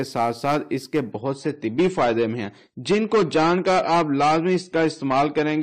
साथ साथ इसके बहुत से तिबी फ़ायदे भी हैं जिनको जानकर आप लाजमी इसका इस्तेमाल करेंगे